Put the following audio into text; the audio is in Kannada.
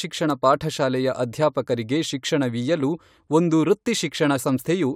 ಮೂಲಶಿಕ್ಷಣ ಪಾಠಶಾಲೆಯ ಅಧ್ಯಾಪಕರಿಗೆ ಶಿಕ್ಷಣವೀಯಲು ಒಂದು ವೃತ್ತಿ ಶಿಕ್ಷಣ ಸಂಸ್ಥೆಯೂ